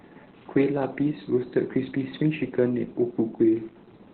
Kueh Lupis Roasted Crispy SPRING Chicken and O Ku Kueh